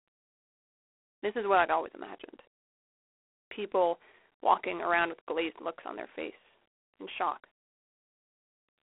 This is what I'd always imagined. People walking around with glazed looks on their face, in shock.